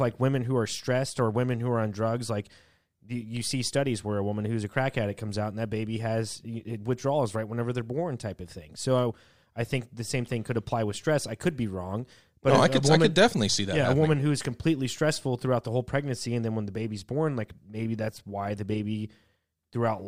like women who are stressed or women who are on drugs like you, see studies where a woman who's a crack addict comes out and that baby has withdrawals right whenever they're born type of thing. So I think the same thing could apply with stress. I could be wrong, but no, a, I could, woman, I could definitely see that. Yeah, happening. a woman who is completely stressful throughout the whole pregnancy, and then when the baby's born, like maybe that's why the baby throughout